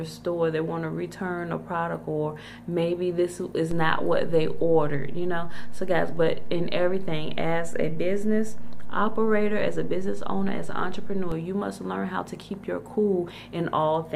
store they want to return a product or maybe this is not what they ordered you know so guys but in everything as a business operator, as a business owner, as an entrepreneur, you must learn how to keep your cool in all